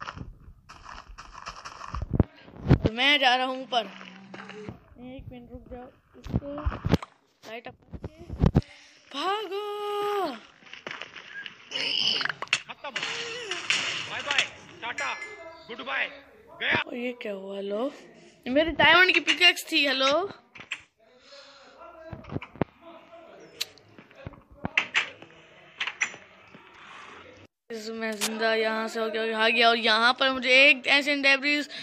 तो मैं जा रहा हूँ ऊपर एक मिनट रुक जाओ इसको लाइट अप करके भागो खत्म bye bye tata good bye गया और ये क्या हुआ लोग मेरे डायमंड की पिकेक्स थी हेलो मैं जिंदा यहाँ से हो गया आ गया और यहाँ पर मुझे एक एशियन डेब्रीज